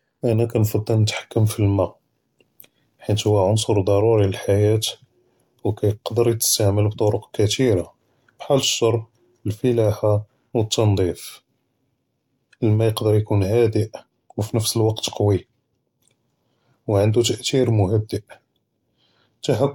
אנא כנפצל נתחתכם פעלמאא' חית הו ענצר דרורי לחריה ויכדר יסטעמל ביטורוק עדי'דה בחאל א-שرب, אלפלחה ואלתנזיף, אלמאא' יכדר יכון הד׳ ואו בפנף אלווקת קווי וענדו ת׳ת׳יר מהד׳, תתחכם